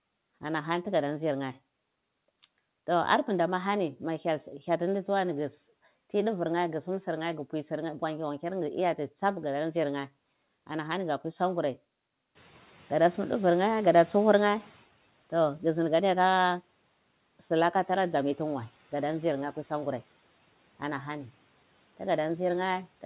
anahani tugada nzir neh toh arpmdama hani ma hyel yanti ndi tsawa ani gu ti dovir nheh ga sum sur nheh gu pwi sur nheh gu pwi wanke-wanke yar nheh gu iyati tsap gada nzir nheh anahani ga pwi sangurai gada sim duvir nheh ga da tsuhur nheh to gu smdi gadiyaka sulaka tare dama tinha wai gada nzir nheh akai sangurai anahani tigada nzir neti